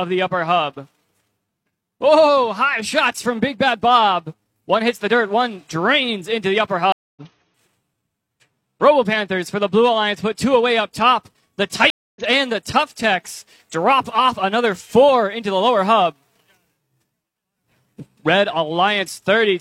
of the upper hub. Oh, high shots from Big Bad Bob. One hits the dirt, one drains into the upper hub. Robo Panthers for the Blue Alliance put two away up top. The Titans and the Tough Techs drop off another four into the lower hub. Red Alliance 30